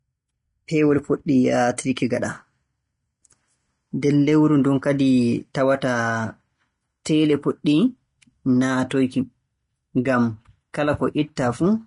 peewol fuɗɗii yahtirki ngaɗa. Nder lewru ndun kadi tawataa teele fuɗɗii naatoyki. Ngam kala ko ittaa fuu